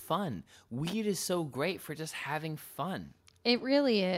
fun. Weed is so great for just having fun. It really